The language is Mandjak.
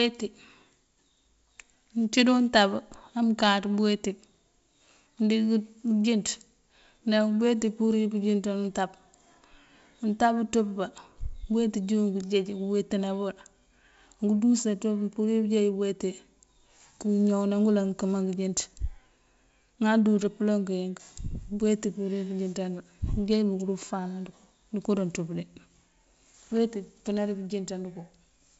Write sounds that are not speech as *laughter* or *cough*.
Búuweeti, mëëcí dí untab, amëënkáaţ búuweeti mëëndíŋ ngëënjënţ ndah búuweeti purir buun pënjëënţan untab. Untab ţoompëëbá búuweeti joonkëjeej këëweetana bël. Ngëëndúus atop mëëmpurir kaajeej búuweeti këñawënangël aŋ ngëëkëëma ngëjëënţ. Ŋal dúuţ pëlëënk ink *noise* búuweeti apurir pënjëënţan bël, ngëënjeej bël kuufar ndúunko ndáanţopëndi. Búuweeti apënari pënjëënţan ţënko.